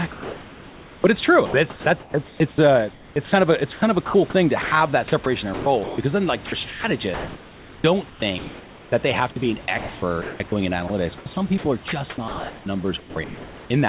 Exactly. But it's true. That's that's it's it's a uh, it's kind of a it's kind of a cool thing to have that separation in roles because then like your strategists don't think that they have to be an expert at going in analytics because some people are just not numbers oriented in